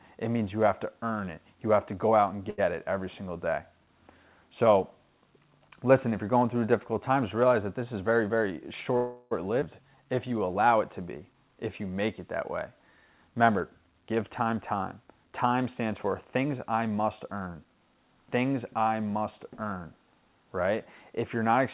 It means you have to earn it. You have to go out and get it every single day. So, listen, if you're going through difficult times, realize that this is very, very short lived if you allow it to be, if you make it that way. Remember, give time time. Time stands for things I must earn things I must earn, right? If you're not